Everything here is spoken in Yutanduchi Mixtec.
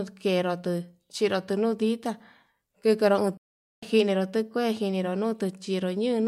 kenrotu, chinoru no'o dita kikanro njinero tuu kue njinero nuchi ñu'u